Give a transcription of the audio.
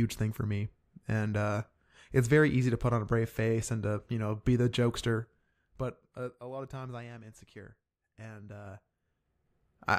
thing for me. And uh, it's very easy to put on a brave face and to, you know, be the jokester. But a, uh, a lot of times I am insecure. And uh, I,